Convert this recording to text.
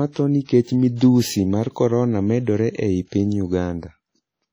tho nikech midhusi mar corona medore ei piny Uganda.